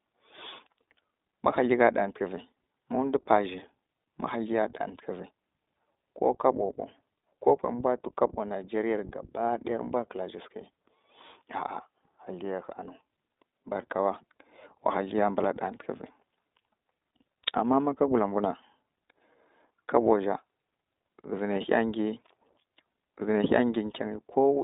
ma hyidlya ma hyidlya ɗatlǝvǝ ku kobo ɓǝw ko pari mbwa ntǝ ka kobo nigeriya gaba daya tǝ kǝlari swa aa hyidlya ma hanu barka wa hyidlya mbari ɗatlǝvǝ ma ka gula mbwǝ na ka kobo za zhǝ nǝ hyi nyi kaghǝ ko wǝ